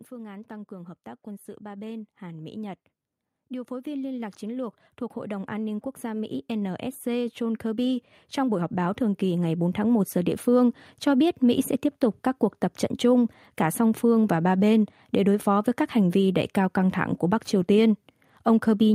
phương án tăng cường hợp tác quân sự ba bên Hàn Mỹ Nhật. Điều phối viên liên lạc chiến lược thuộc Hội đồng An ninh Quốc gia Mỹ NSC John Kirby trong buổi họp báo thường kỳ ngày 4 tháng 1 giờ địa phương cho biết Mỹ sẽ tiếp tục các cuộc tập trận chung cả song phương và ba bên để đối phó với các hành vi đẩy cao căng thẳng của Bắc Triều Tiên. Ông Kirby